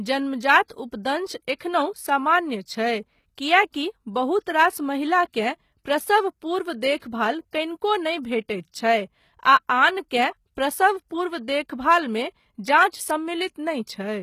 जन्मजात उपदंश एखनहुँ सामान्य छै, किएकी बहुत रास महिलाकेँ प्रसव पूर्व देखभाल कनिको नहि भेटैत छै, आ आनकेँ प्रसव पूर्व देखभालमे जाँच सम्मिलित नहि छै।